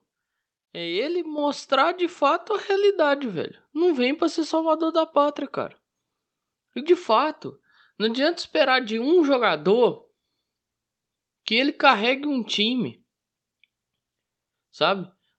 É ele mostrar de fato a realidade, velho. Não vem para ser salvador da pátria, cara. E de fato, não adianta esperar de um jogador que ele carregue um time, sabe?